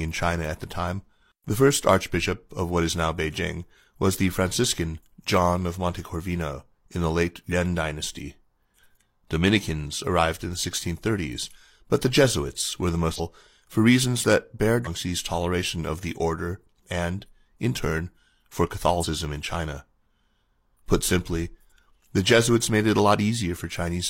in China at the time. The first archbishop of what is now Beijing was the Franciscan John of Montecorvino in the late Yuan dynasty. Dominicans arrived in the 1630s, but the Jesuits were the most for reasons that bear Kangxi's toleration of the order and, in turn, for Catholicism in China. Put simply, the Jesuits made it a lot easier for Chinese